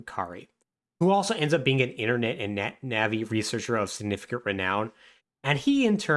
Hikari, who also ends up being an internet and net Navi researcher of significant renown and he, in turn,